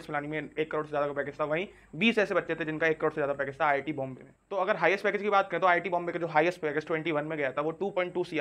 bits Pilani में एक करोड़ से ज्यादा का पैकेज था वहीं बीस ऐसे बच्चे थे जिनका एक करोड़ से ज्यादा पैकेज था आई बॉम्बे में तो अगर हाईएस्ट पैकेज की बात करें तो आईटी बॉम्बे का जो हाईएस्ट पैकेज 21 में गया था वो 2.2 पॉइंट